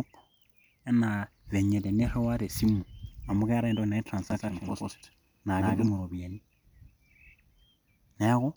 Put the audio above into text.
enaa venye teniriwaa tesimu amu keetai entoki naji transaction cost naa kedung iropiyiani neeku